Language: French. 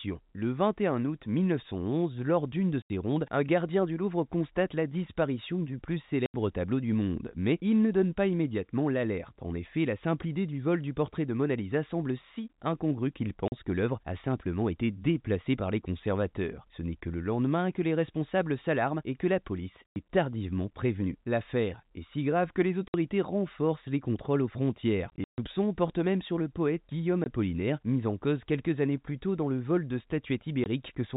Le 21 août 1911, lors d'une de ses rondes, un gardien du Louvre constate la disparition du plus célèbre tableau du monde, mais il ne donne pas immédiatement l'alerte. En effet, la simple idée du vol du portrait de Mona Lisa semble si incongrue qu'il pense que l'œuvre a simplement été déplacée par les conservateurs. Ce n'est que le lendemain que les responsables s'alarment et que la police est tardivement prévenue. L'affaire est si grave que les autorités renforcent les contrôles aux frontières. Les soupçons portent même sur le poète Guillaume Apollinaire, mis en cause quelques années plus tôt dans le vol de statuettes ibériques que son